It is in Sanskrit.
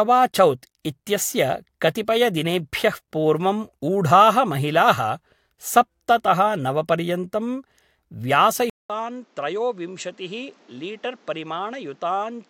करवाचौथ् इत्यस्य कतिपयदिनेभ्यः पूर्वम् ऊढाः महिलाः सप्ततः नवपर्यन्तं व्यासयुतान् त्रयोविंशतिः लीटर्परिमाणयुतान्